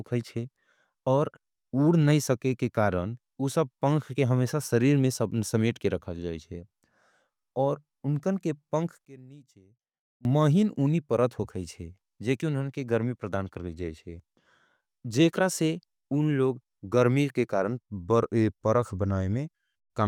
होगाईचे और उड़ नहीं सके के कारण उससे पंख के हमेसा सरीर में समेट के रखा जाईचे। और उनकर के पंख के नीचे महिन उनी परत होगाईचे, जेकी उनकर के गर्महट प्रदान करेचे। जेकी उनकर के गर्महट प्रदान